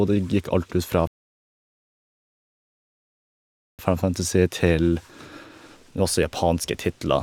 Og det gikk alt ut fra Final Fantasy til masse japanske titler.